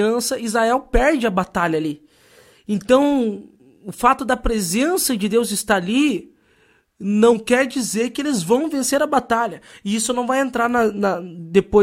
Aliança, Israel perde a batalha ali. Então, o fato da presença de Deus estar ali não quer dizer que eles vão vencer a batalha. E isso não vai entrar na, na, depois